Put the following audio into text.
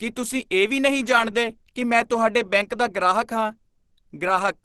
ਕੀ ਤੁਸੀਂ ਇਹ ਵੀ ਨਹੀਂ ਜਾਣਦੇ ਕੀ ਮੈਂ ਤੁਹਾਡੇ ਬੈਂਕ ਦਾ ਗ੍ਰਾਹਕ ਹਾਂ? ਗ੍ਰਾਹਕ